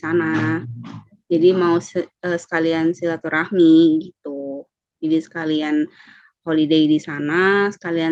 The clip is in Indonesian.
sana. Jadi mau se- eh, sekalian silaturahmi gitu. Jadi sekalian holiday di sana, sekalian